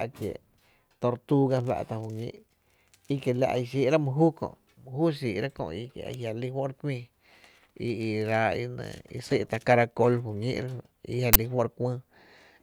kiee’, toruga fá’tá’ ju ñíi’, ikiela’ xíí’rá’ my jú kö’ my jú xii’rá’ i i jia’ re lí fói’ re kuïï, i i ráá’ i sý’tá’ caracol ju ñíí’ i jia’ re lí fó’ re kuïï,